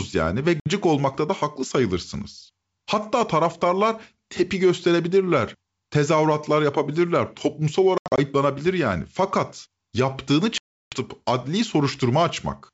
yani ve gıcık olmakta da haklı sayılırsınız. Hatta taraftarlar tepi gösterebilirler, tezahüratlar yapabilirler, toplumsal olarak ayıplanabilir yani. Fakat yaptığını çarpıtıp adli soruşturma açmak.